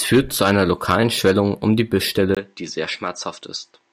führt zu einer lokalen Schwellung um die Bissstelle, die sehr schmerzhaft ist.